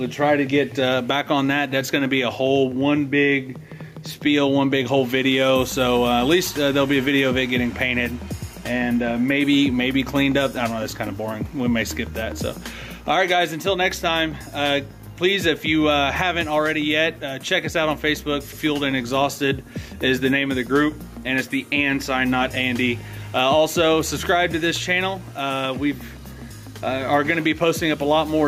try to get uh, back on that. That's going to be a whole one big spiel, one big whole video. So uh, at least uh, there'll be a video of it getting painted and uh, maybe maybe cleaned up. I don't know. That's kind of boring. We may skip that. So, all right, guys. Until next time. Uh, please, if you uh, haven't already yet, uh, check us out on Facebook. Fueled and Exhausted is the name of the group, and it's the and sign, not Andy. also, subscribe to this channel. we've uh, are going to be posting up a lot more